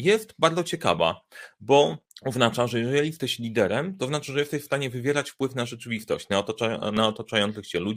jest bardzo ciekawa, bo oznacza, że jeżeli jesteś liderem, to znaczy, że jesteś w stanie wywierać wpływ na rzeczywistość, na, na otaczających cię